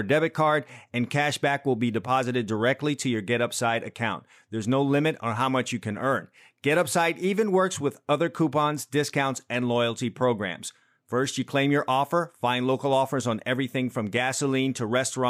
debit card, and cash back will be deposited directly to your GetUpside account. There's no limit on how much you can earn. GetUpside even works with other coupons, discounts, and loyalty programs. First, you claim your offer, find local offers on everything from gasoline to restaurants